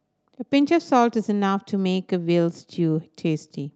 a pinch of salt is enough to make a veal stew tasty